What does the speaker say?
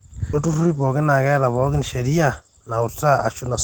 turrurri pooki naa keeta pooki sheria nautaa aashu